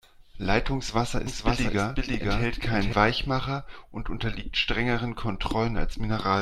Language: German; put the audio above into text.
Leitungswasser ist billiger, enthält keinen Weichmacher und unterliegt strengeren Kontrollen als